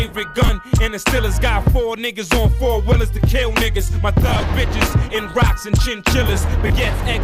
favorite gun. And the Steelers got four niggas on four wheelers to kill niggas. My thug bitches in rocks and chinchillas. But yes,